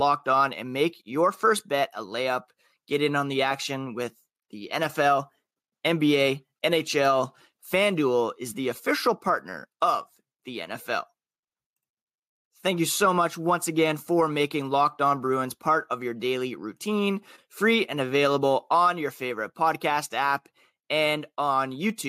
locked on and make your first bet a layup Get in on the action with the NFL, NBA, NHL. FanDuel is the official partner of the NFL. Thank you so much once again for making Locked On Bruins part of your daily routine, free and available on your favorite podcast app and on YouTube.